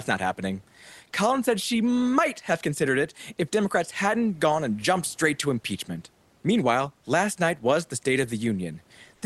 not happening. Collins said she might have considered it if Democrats hadn't gone and jumped straight to impeachment. Meanwhile, last night was the State of the Union.